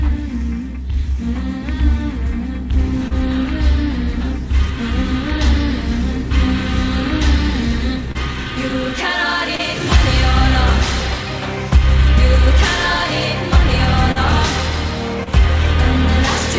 you